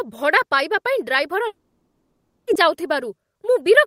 ଭଡ଼ା ପାଇବା ପାଇଁ ଡ୍ରାଇଭର ଦେଇ ଯାଉଥିବାରୁ ମୁଁ